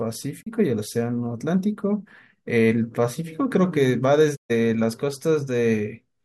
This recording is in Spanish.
Pacífico y el océano Atlántico. El Pacífico creo que va desde las costas de